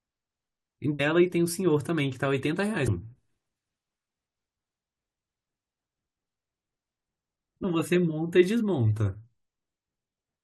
Então, ela e tem o senhor também, que tá 80 reais um. Não, você monta e desmonta.